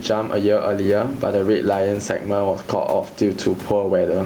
jump a year earlier but the Red Lions segment was called off due to poor weather